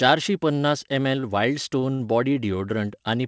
चारशीं पन्नास ML Wild Stone body deodorant आनी